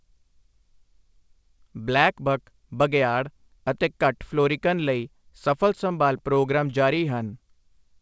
Black buck, ਬਘਿਆੜ ਅਤੇ ਘੱਟ ਫਲੋਰਿਕਨ ਲਈ ਸਫ਼ਲ ਸੰਭਾਲ ਪ੍ਰੋਗਰਾਮ ਜਾਰੀ ਹਨ।